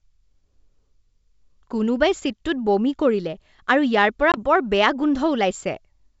কোনোবাই ছিটটোত বমি কৰিলে আৰু ইয়াৰ পৰা বৰ বেয়া গোন্ধ ওলাইছে।